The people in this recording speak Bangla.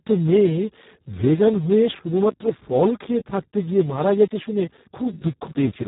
একটা মেয়ে ভেগান হয়ে শুধুমাত্র ফল খেয়ে থাকতে গিয়ে মারা গেছে শুনে খুব দুঃখ পেয়েছিলাম।